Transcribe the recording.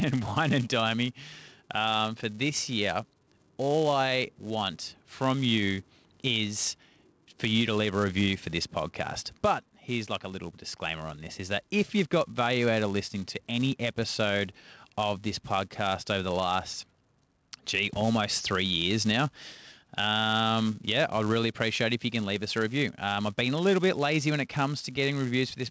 and wine and dine me. Um, for this year, all I want from you is for you to leave a review for this podcast. But here's like a little disclaimer on this is that if you've got value out of listening to any episode of this podcast over the last, gee, almost three years now, um, yeah, I'd really appreciate if you can leave us a review. Um, I've been a little bit lazy when it comes to getting reviews for this